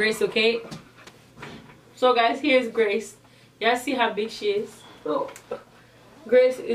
Grace, okay? So guys, here's Grace. Y'all see how big she is? Oh. Grace is